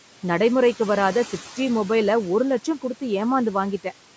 நடைமுறைக்கு வராத , six G மொபைல்ல ஒரு லட்சம் கொடுத்து ஏமாந்து வாங்கிட்டேன்.